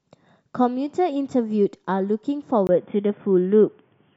commuter interviewed are looking forward to the full loop